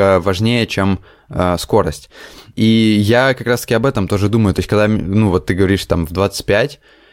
важнее, чем э, скорость. И я как раз-таки об этом тоже думаю. То есть когда, ну вот ты говоришь там в 25,